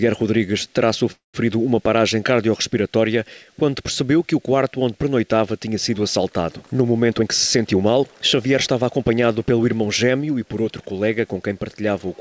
Rodrigues terá sofrido uma paragem cardiorrespiratória quando percebeu que o quarto onde pernoitava tinha sido assaltado. No momento em que se sentiu mal, Xavier estava acompanhado pelo irmão gêmeo e por outro colega com quem partilhava o